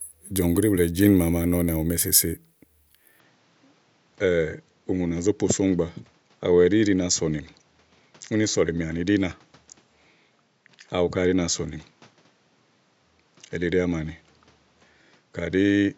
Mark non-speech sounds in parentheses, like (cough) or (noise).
jɔ̀ŋgríì blɛ̀ɛ jìínì màa a ma nɔ nì àwù máa èsèse (hesitation) ùŋù nà zó posomi gbàa awu ɛɖí na sɔ̀nìmìúni sɔ̀lìmè àni ɖí ina awu ká ɛɖí na ɛɖi na sɔ̀nìmì elí ɖí ámaní kàɖi